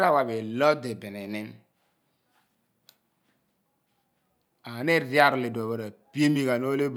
rawa bo ilo odi bi ni nin aniir di arol iduo pho ra piemighan olephiri